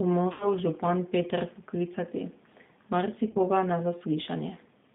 moral župan Peter poklicati marsikoga na zaslišanje.